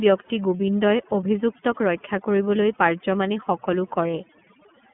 ব্যক্তি গোবিন্দই অভিযুক্তক ৰক্ষা কৰিবলৈ পাৰ্যমানে সকলো কৰে।